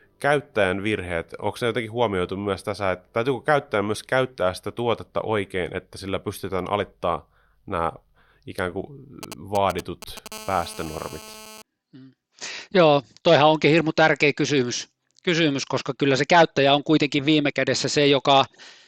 käyttäjän virheet, onko se jotenkin huomioitu myös tässä, että täytyykö käyttää myös käyttää sitä tuotetta oikein, että sillä pystytään alittaa nämä ikään kuin vaaditut päästönormit? Mm. Joo, toihan onkin hirmu tärkeä kysymys, kysymys, koska kyllä se käyttäjä on kuitenkin viime kädessä se, joka